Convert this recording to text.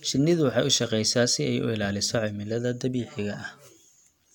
Shinnidu waxay u shaqeysaa si ay u ilaaliso cimilada dabiiciga ah.